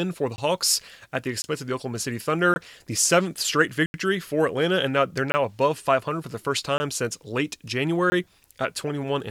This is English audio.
for the Hawks at the expense of the Oklahoma City Thunder, the seventh straight victory for Atlanta, and now they're now above 500 for the first time since late January at 21 and